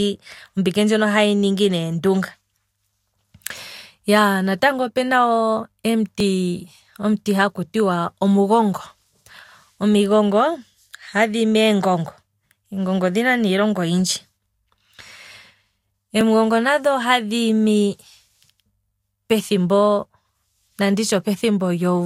ombike ndjoka ohaye hiningi neendunga, natango opuna omuti haku tiwa omugongo, omigongo ohadhi imi eengongo, eengongo odhina ne iilonga oyindji, em'gongo nadho ohadhi imi pethimbo, nanditye opethimbo